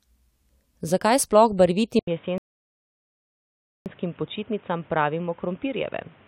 Zakaj sploh barvitim jesenskim počitnicam pravimo krompirjeve?